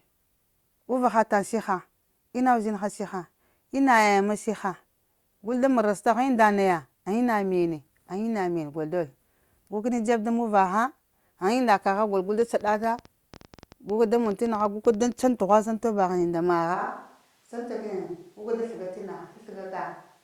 uvaha tan siha ina uzinha siha ina yiŋ ma siha gul da marəsta? Ghən unda yiŋ naya? Ghəŋ ina mene,? Həŋ ina mene gol dozlo, gu kəni dzeb da mubaha? Həŋ unda kaha gol gul da tsaɗata, guka da mon tinaha guka da tsəŋ t'trughwaza ŋ toba ghiŋi nda maha, tsəŋ tsa kəni guka da sləga tina ha, sləsləga ka,